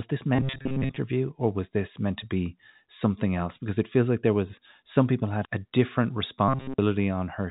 this meant to be an interview or was this meant to be something else? Because it feels like there was some people had a different responsibility on her